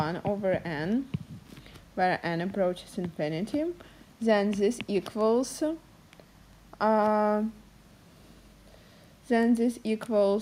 1 over n, where n approaches infinity, then this equals uh, then this equals